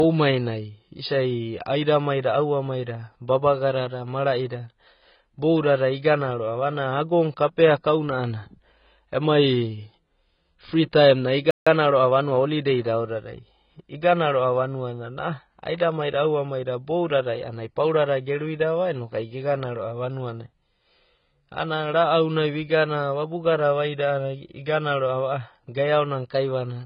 beumainai isai aida mai da auamai da, babaga dada, marai dada boudadai igana roa’va a’anana ago na kapea kauna anana emai frit aim nai igana roa’va no holiday nai igana roa’va vanuana aida mai da aua mai da boudadai a’anana ai paureda gerui da va noku ai gegana roa’va vanunanai. A’anana ra’au nai vigana vabuga da vaida a’anana igana roa’va gaia ona kaiue na